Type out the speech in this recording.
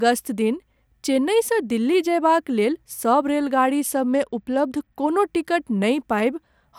अगस्त दिन चेन्नइसँ दिल्ली जयबाक लेल सब रेलगाड़ी सबमे उपलब्ध कोनो टिकट नहि पाबि